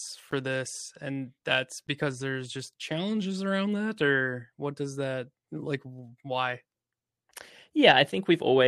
for this, and that's because there's just challenges around that, or what does that like? Why? Yeah, I think we've always